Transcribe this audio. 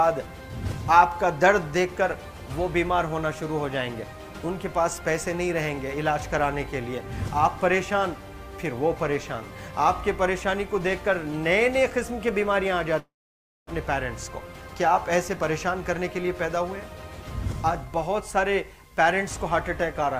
बाद आपका दर्द देखकर वो बीमार होना शुरू हो जाएंगे उनके पास पैसे नहीं रहेंगे इलाज कराने के लिए आप परेशान फिर वो परेशान आपके परेशानी को देखकर नए नए किस्म की बीमारियां आ जाती अपने पेरेंट्स को क्या आप ऐसे परेशान करने के लिए पैदा हुए आज बहुत सारे पेरेंट्स को हार्ट अटैक आ रहा